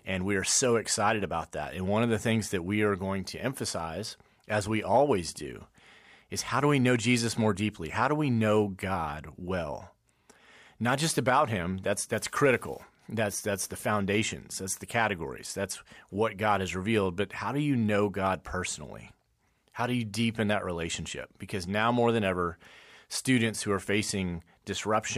And we are so excited about that. And one of the things that we are going to emphasize, as we always do, is how do we know Jesus more deeply? How do we know God well? Not just about him, that's that's critical. That's that's the foundations, that's the categories. That's what God has revealed, but how do you know God personally? How do you deepen that relationship? Because now more than ever, students who are facing disruption